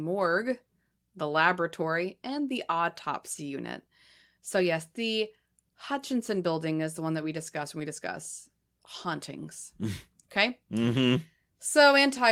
morgue, the laboratory, and the autopsy unit. So, yes, the Hutchinson building is the one that we discuss when we discuss hauntings. okay. Mm-hmm. So,